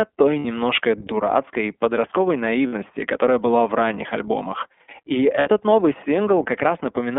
той немножко дурацкой подростковой наивности, которая была в ранних альбомах. И этот новый сингл как раз напоминает